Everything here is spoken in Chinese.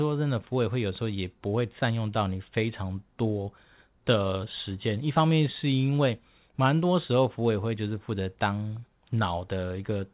说真的，扶委会有时候也不会占用到你非常多的时间。一方面是因为蛮多时候扶委会就是负责当脑的一个